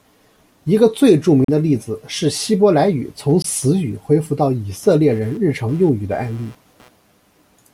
一个最著名的例子是希伯来语从死语恢复到以色列人日常用语的案例。